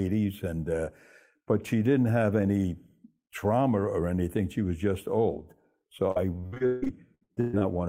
80s, and uh, but she didn't have any trauma or anything. She was just old. So I really did not want